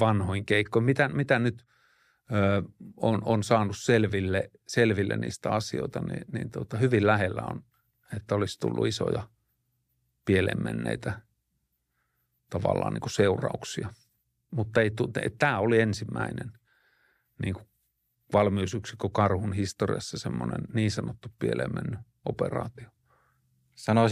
vanhoihin keikkoihin, mitä, mitä nyt ö, on, on saanut selville, selville niistä asioita, niin, niin tota, hyvin lähellä on, että olisi tullut isoja pieleen menneitä tavallaan niin kuin seurauksia. Mutta ei, tämä oli ensimmäinen niin kuin valmiusyksikkö Karhun historiassa semmoinen niin sanottu pieleen mennyt operaatio. Sanoisitko